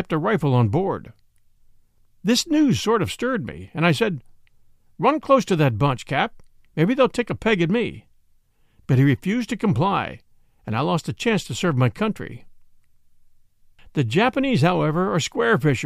kept a rifle on board. This news sort of stirred me, and I said, Run close to that bunch, Cap. Maybe they'll take a peg at me. But he refused to comply, and I lost a chance to serve my country. The Japanese, however, are square fishermen